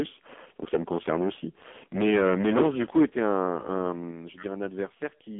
plus. Donc ça me concerne aussi. Mais, euh, Lens, du coup, était un, je dire un adversaire qui